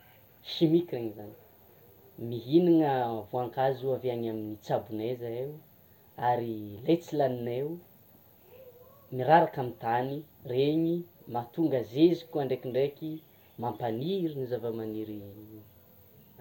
chimique zany, mihinana voankazo avy any amin'ny tsabonay zahaio, ary le tsy laninaio miraraka amin'ny tany reny mataonga zezika koa ndrekindreky mampaniry ny zavamaniry amin'ny